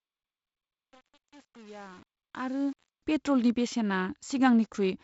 वालेटाव थोजासे केश गैया आरो पेट्रलनि बेसेना सिगांनिख्रुइ